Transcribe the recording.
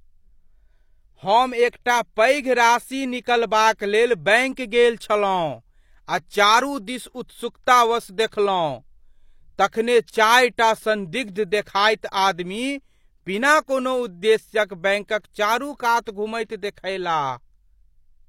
हम एकटा पैघ राशि निकालबाक लेल बैंक गेल छलहुँ आ चारू दिस उत्सुकतावश देखलहुँ, तखने चारिटा सन्दिग्ध देखाइत आदमी बिना कोनो उद्देश्यक बैंकक चारूकात घुमैत देखयलाह।